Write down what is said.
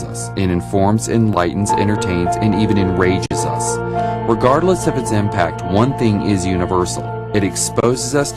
us. It informs, enlightens, entertains, and even enrages us. Regardless of its impact, one thing is universal. It exposes us